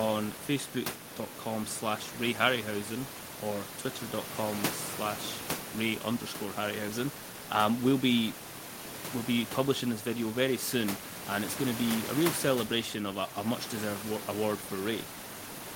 on facebook.com slash Ray Harryhausen or twitter.com slash Ray underscore Harryhausen. Um, we'll be we'll be publishing this video very soon and it's going to be a real celebration of a, a much deserved award for Ray.